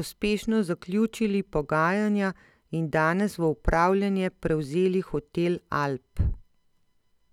uspešno zaključili pogajanja in danes v upravljanje prevzeli hotel Alp.